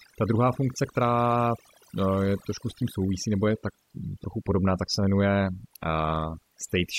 Ta druhá funkce, která No, je trošku s tím souvisí, nebo je tak mm, trochu podobná, tak se jmenuje uh, State